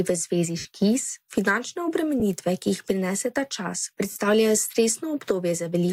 v Zvezi Škis, finančne obremenitve, ki jih prinese ta čas, predstavljajo stresno obdobje za